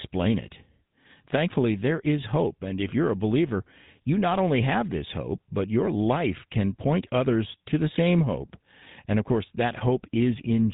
explain it. Thankfully, there is hope. And if you're a believer, you not only have this hope, but your life can point others to the same hope. And of course, that hope is in